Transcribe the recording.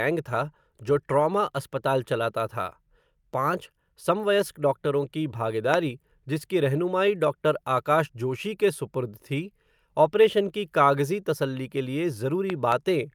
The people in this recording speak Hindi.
गेंग था, जो ट्रौमा अस्पताल चलाता था, पांच, सम व यस्क डॉक्टरों की भागेदारी, जिसकी रहनुमाई डॉक्टर आकाश जोशी के सुपुर्द थी, ऑपरेशन की कागज़ी तसल्ली के लिए, ज़रूरी बातें,